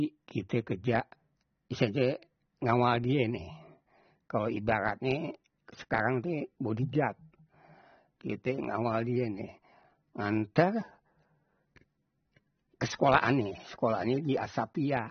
kita kerja ngawal die nih, kalau ibaratnye sekarang ni body guard, kite ngawal die nih nganter ke sekolahan nih sekolahannye di assyafiiyah